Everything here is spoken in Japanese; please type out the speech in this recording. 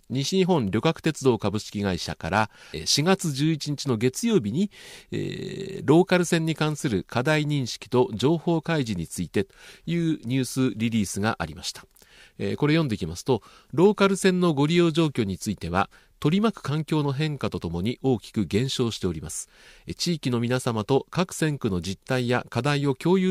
西日本旅客鉄道株式会社から4月11日の月曜日に、えー、ローカル線に関する課題認識と情報開示についてというニュースリリースがありました。えー、これ読んでいきますとローカル線のご利用状況については取り巻く環境の変化とともに大きく減少しております地域の皆様と各線区の実態や課題を共有